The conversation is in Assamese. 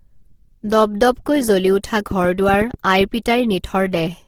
দপদপকৈ জ্বলি উঠা ঘৰ দুৱাৰ আই পিতাইৰ নিথৰ দেহ